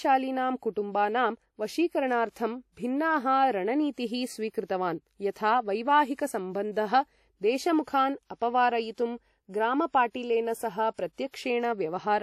शक्तिशालिनां कुटुम्बानां वशीकरणार्थं भिन्नाः रणनीतीः स्वीकृतवान्, यथा वैवाहिकसम्बन्धः, देशमुखान् अपवारयितुं ग्रामपाटिलेन सह प्रत्यक्षेण व्यवहारः,